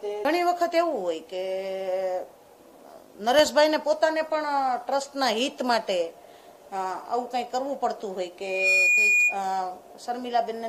હતું ઘણી વખત એવું હોય કે નરેશભાઈને પોતાને પણ ટ્રસ્ટના હિત માટે આવું કંઈ કરવું પડતું હોય કે ભાઈ શર્મિલાબેનને